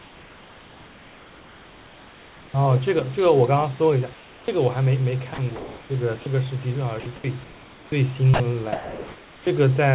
哦，这个这个我刚刚搜了一下，这个我还没没看过，这个这个是的确好像是最最新来的，这个在